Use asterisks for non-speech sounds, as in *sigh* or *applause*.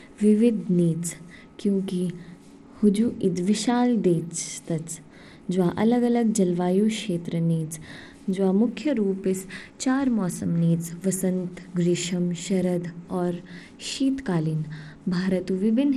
विविध निच, क्योंकि हुजु ईद विशाल देश *hesitation* तच। जवा अलग अलग जलवायु क्षेत्र निच, जवा मुख्य रूपस चार मौसम निच। वसंत, ग्रीष्म, शरद, और शीतकालीन। भारत कऊ विभिन्न